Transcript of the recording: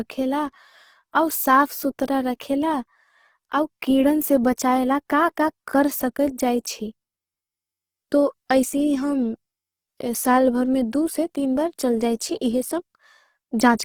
रखेला और साफ सुत्रा रखेला और कीड़न से बचावेला। का का कर सकत जायची तो ऐसी हम साल भर में। दू से तीन बार चल जायची इहे सब जाच